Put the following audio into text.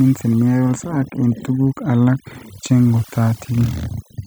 eng' minerols ak eng' tuguuk alak che ng'ootaatiin.